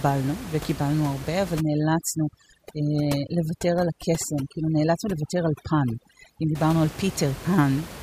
שקיבלנו, וקיבלנו הרבה, אבל נאלצנו אה, לוותר על הקסם, כאילו נאלצנו לוותר על פן. אם דיברנו על פיטר פן,